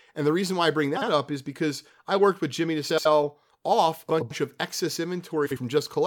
And the reason why I bring that up is because I worked with Jimmy to sell off a bunch of excess inventory from Just